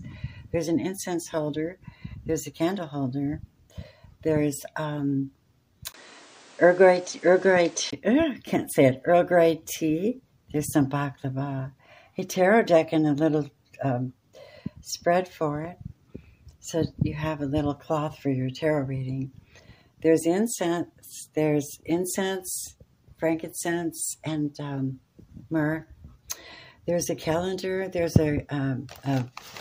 There's an incense holder, there's a candle holder there's um, Earl Grey, Earl Grey, uh, can't say it, Earl Grey tea. There's some baklava. A tarot deck and a little um, spread for it. So you have a little cloth for your tarot reading. There's incense, there's incense, frankincense, and um, myrrh. There's a calendar, there's a, um, a